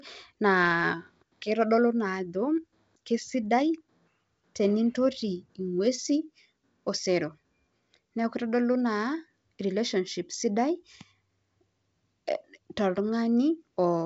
naa keitodolu naa ajo kesidai tenintoti ingwesi osero niaku keitodolu naa relationship sidai toltungani oo